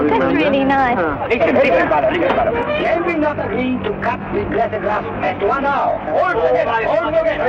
That's really nice. Uh. Listen, listen, Can we not agree to cut the glass at one hour? All together. All together.